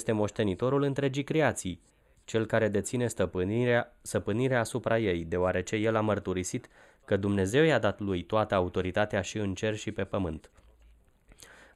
moștenitorul întregii creații, cel care deține stăpânirea, stăpânirea asupra ei, deoarece el a mărturisit că Dumnezeu i-a dat lui toată autoritatea și în cer și pe pământ.